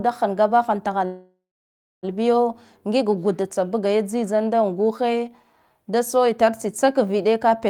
da hangabahha thalebiya ngiga gudtsa buga yi tsistamda guhe da sohitar tsitsa kviɗe ka